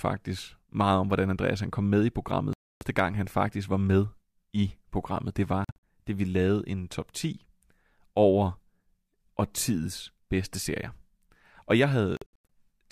faktisk meget om, hvordan Andreas han kom med i programmet. Første gang han faktisk var med i programmet, det var, det vi lavede en top 10 over og tids bedste serier. Og jeg havde